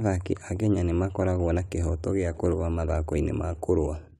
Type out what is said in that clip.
athaki a Kenya nĩ makoragwo na kĩhooto gĩa kũrũa mathako-inĩ ma kũrũa.